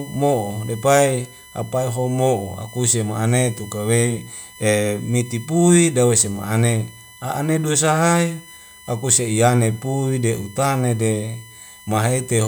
mo'o depai hapae homo'o akuse ma'ane tukawe e mitipui dawese me'ane a'ane duwe sahae akuse iyane pui de'utane de mahete